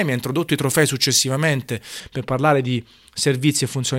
ha introdotto i trofei successivamente per parlare di servizi e funzionalità